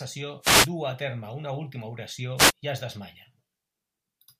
sessió, duu a terme una última oració i es desmaia.